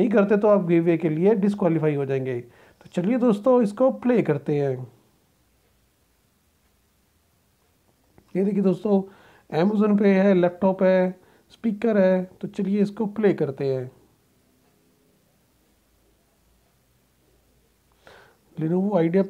नहीं करते तो आप गिवे के लिए डिसक्वालीफाई हो जाएंगे तो चलिए दोस्तों इसको प्ले करते हैं ये देखिए दोस्तों अमेजोन पे है लैपटॉप है स्पीकर है तो चलिए इसको प्ले करते हैं लिनोवो आइडिया